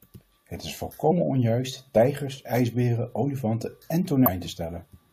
Het is volkomen onjuist tijgers, ijsberen, olifanten en tonijn lijn te stellen.